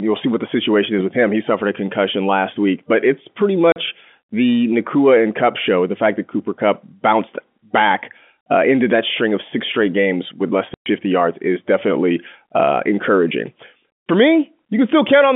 you'll see what the situation is with him. He suffered a concussion last week, but it's pretty much the Nacua and Kupp show. The fact that Cooper Kupp bounced back. Uh, that string of six straight games with less than 50 yards is definitely uh, encouraging. For me, you can still count on